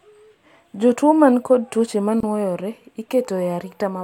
jotuo man kod tuoche manuoyore iketo e arita